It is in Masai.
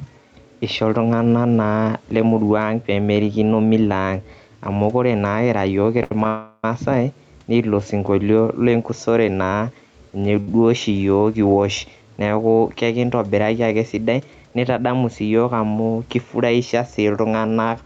keisho iltung'anak naa lemurua aang' pee merikino mila ang. amuu kore naa kira iyiook irmaasae, naa ilo sinkolio lenkusore naa ninye duo ashi iyiook kiwosh neaku kekintobiraki ake esidai neitadamu sii iyiook amu keifuraisha sii iltung'anak